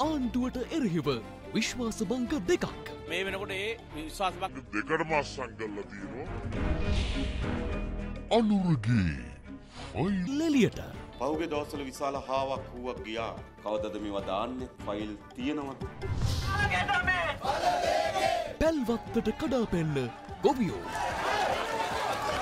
ආණ්ඩුවට එරහිව විශ්වාස බංක දෙකක්. මේ වෙනකොට ඒ විශ්වාස බංක දෙකට මස් සංකල්ල තියෙනවා. අනුරගේ ෆයිල් එලියට. පෞගේ දවසල විශාල හාවක් වුවක් ගියා කවදද මේවා දාන්න ෆයිල් තියෙනවද. පැල්වත්තට කඩාපෙන්න්න ගොවියෝ.